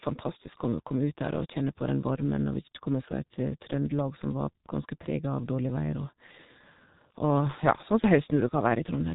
fantastisk komme komme ut der og kjenne på den varmen når vi kj t kommer fra et Trøndelag som var ganske prega av dårlig vær og og, ja, sånn som høsten bruker å være i Trondheim.